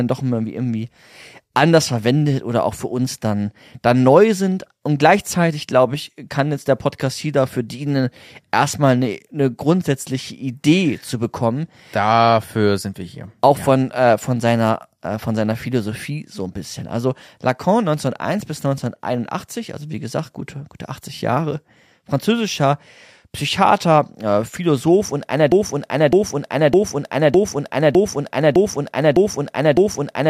dann doch irgendwie, irgendwie anders verwendet oder auch für uns dann, dann neu sind. Und gleichzeitig, glaube ich, kann jetzt der Podcast hier dafür dienen, erstmal eine, eine grundsätzliche Idee zu bekommen. Dafür sind wir hier. Auch ja. von, äh, von, seiner, äh, von seiner Philosophie so ein bisschen. Also Lacan 1901 bis 1981, also wie gesagt, gute, gute 80 Jahre, französischer Psychiater, äh, Philosoph und einer